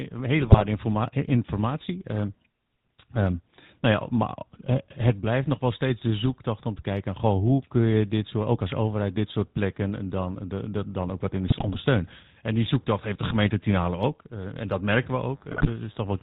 hele waarde informatie. Ehm, nou ja, maar eh, het blijft nog wel steeds de zoektocht om te kijken: goh, hoe kun je dit soort, ook als overheid, dit soort plekken dan, de, dan ook wat in ondersteunen? En die zoektocht heeft de gemeente Tinalen ook. Eh, en dat merken we ook. Uh, dus toch wel